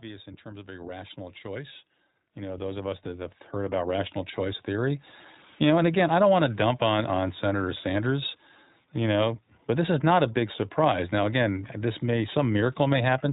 obvious in terms of a rational choice. You know, those of us that have heard about rational choice theory. You know, and again, I don't want to dump on on Senator Sanders. You know, but this is not a big surprise. Now, again, this may some miracle may happen